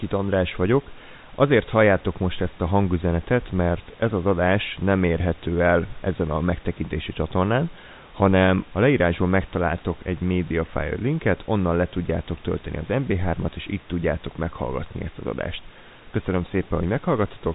András vagyok. Azért halljátok most ezt a hangüzenetet, mert ez az adás nem érhető el ezen a megtekintési csatornán, hanem a leírásban megtaláltok egy Mediafire linket, onnan le tudjátok tölteni az MB3-at, és itt tudjátok meghallgatni ezt az adást. Köszönöm szépen, hogy meghallgattatok,